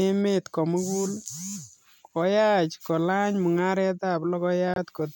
emeet komugul koyai kolach mungaret ap logoiyat kot